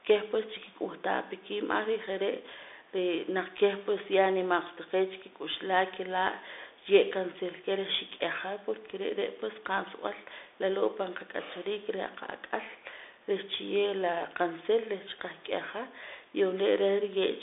keh pues chikik'uh taa pa kiib' ar y je're' ree' naq keh pues ya nimaq cha taqee' chi kik'uxlaa ke laa' ye' kansil keh reh xi'k'eja porque re' re' pues qaansb'al laloo' pan qak'achariik reh qa'ak'al reh chiye' laa qaansil reh cha qah k'eja y uumre' reh riye'cha